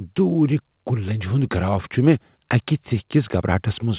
دوُرِ كٗلہِ لٕنجہِ ہٗند كراف چھٗ مے٘ اكہِ ژیہہِ كِس گھبراہٹس منز